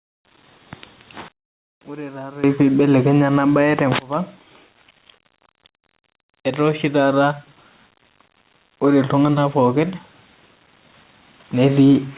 Ore taadoi peyie eibelekenye ena mbae tenkop ang etaa oshi taata ore iltung'ana pookin Neeti